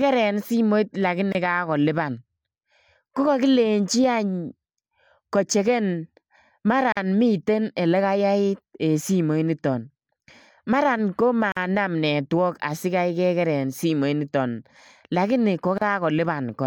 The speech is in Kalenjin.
kakikeren simoit lakini kakolipan. Ko kakilenji any, kocheken. Mara miten ele kayait en simoit niton. Mar komanam network asikai kekeren simoit niton. Lakini kokakolipan